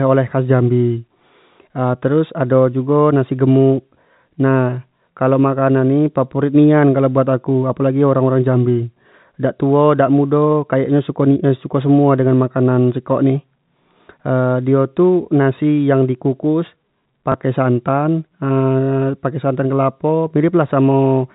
oleh-oleh khas jambi terus ado jugo nasi gemuk nah kalau makanan ni favorit nian kalau buat aku apolagi orang-orang jambi, dak tuo dak mudo kayak nyo suko nian suko semuo samo makanan sikok ni dio tu nasi yang di kukus pake santan pake santan kelapo mirip lah samo